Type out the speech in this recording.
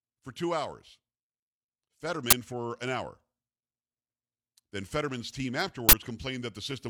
for two hours, Fetterman for an hour. Then Fetterman's team afterwards complained that the system